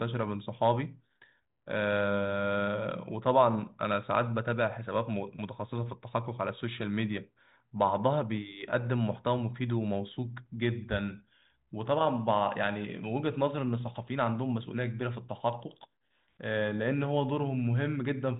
منتشرة بين صحابي آه، وطبعا انا ساعات بتابع حسابات م- متخصصه في التحقق على السوشيال ميديا بعضها بيقدم محتوى مفيد وموثوق جدا وطبعا بع- يعني من وجهه نظر ان الصحفيين عندهم مسؤوليه كبيره في التحقق آه، لان هو دورهم مهم جدا